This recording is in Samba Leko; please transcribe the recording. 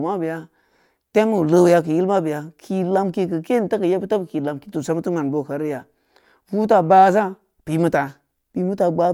tumabeya tem o lou ya keu yil mabeya ki lamke keu keen ta keu yebeudta beu ki lamke tusa meu teu man bkaruriya puta ba ahsa pimeu ta-pimeuta baah